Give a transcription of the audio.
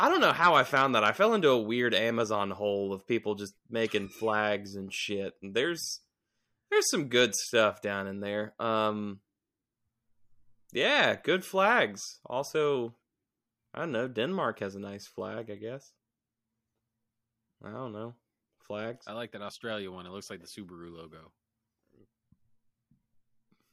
I don't know how I found that. I fell into a weird Amazon hole of people just making flags and shit. And there's there's some good stuff down in there. Um Yeah, good flags. Also, I don't know, Denmark has a nice flag, I guess. I don't know. Flags. I like that Australia one. It looks like the Subaru logo.